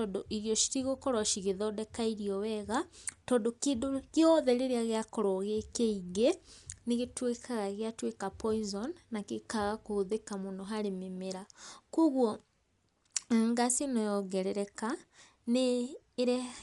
tondũ irio citigũkorwo cigĩthondeka irio wega tondũ kĩndũ gĩothe rĩrĩa gĩakorwo gĩ kĩingĩ, nĩ gĩtwĩkaga gĩatwĩka poison, na gĩkaga kũhũthĩka mũno harĩ mĩmera. Koguo ngaci ĩno yongerereka, nĩ